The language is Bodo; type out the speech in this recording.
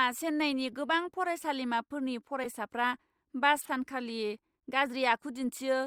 चेन्नाईनि गोबां फरायसालिमाफोरनि फरायसाफ्रा बास सानखालि गाज्रि आखु दिन्थियो,